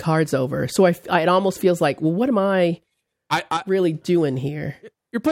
cards over. So I, I it almost feels like, well, what am I? I, I, really doing here? You're